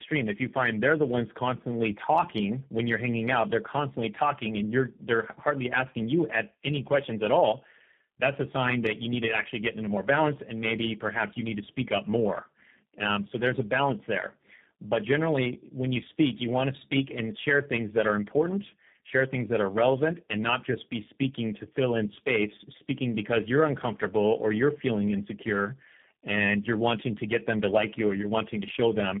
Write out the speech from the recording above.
extreme. If you find they're the ones constantly talking when you're hanging out, they're constantly talking and you're they're hardly asking you at any questions at all. That's a sign that you need to actually get into more balance and maybe perhaps you need to speak up more. Um, so there's a balance there. But generally, when you speak, you want to speak and share things that are important, share things that are relevant, and not just be speaking to fill in space, speaking because you're uncomfortable or you're feeling insecure and you're wanting to get them to like you or you're wanting to show them